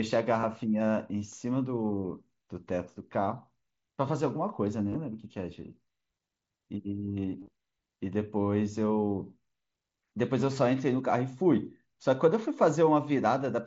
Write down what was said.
deixei a garrafinha em cima do, do teto do carro pra fazer alguma coisa, nem lembro o que que é, gente. E, e depois eu, depois eu só entrei no carro e fui. Só que quando eu fui fazer uma virada da